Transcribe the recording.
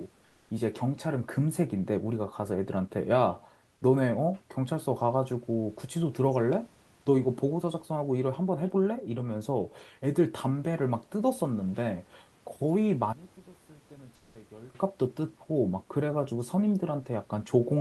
이제 경찰은 금색인데 우리가 가서 애들한테 야 너네 어 경찰서 가가지고 구치소 들어갈래? 너 이거 보고서 작성하고 일을 한번 해볼래? 이러면서 애들 담배를 막 뜯었었는데 거의 많이 뜯었을 때는 진짜 열 갑도 뜯고 막 그래가지고 선임들한테 약간